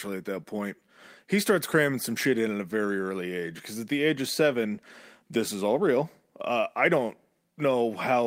at that point. He starts cramming some shit in at a very early age because at the age of seven, this is all real. Uh, I don't know how